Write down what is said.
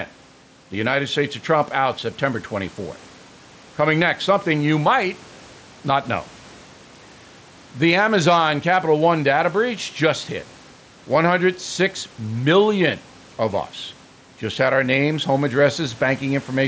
the United States of Trump out September 24th. Coming next, something you might not know. The Amazon Capital One data breach just hit. 106 million of us just had our names, home addresses, banking information